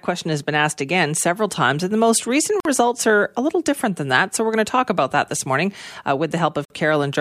question has been asked again several times, and the most recent results are a little different than that. So we're going to talk about that this morning uh, with the help of Carolyn